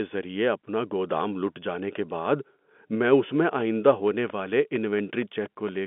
ذریعے اپنا گودام لُٹ جانے کے بعد میں اس میں آئندہ ہونے والے انوینٹری چیک کو لے